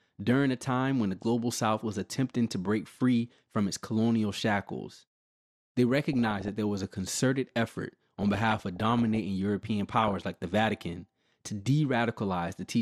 during a time when the global south was attempting to break free from its colonial shackles. They recognized that there was a concerted effort on behalf of dominating European powers like the Vatican to de radicalize the